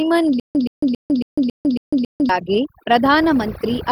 diamond ಚೋಪ್ರಾಗೆ Pradhan Mantri